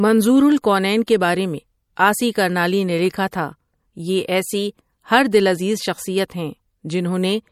منظور الکونین کے بارے میں عاصی کرنالی نے لکھا تھا یہ ایسی ہر دلعزیز شخصیت ہیں جنہوں نے